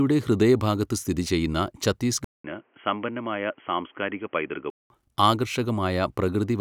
ഹൃദയഭാഗത്ത് സ്ഥിതി ചെയ്യുന്ന ഛത്തീസ്ഗഢിന് സമ്പന്നമായ സാംസ്കാരിക പൈതൃകവും ആകർഷകമായ പ്രകൃതി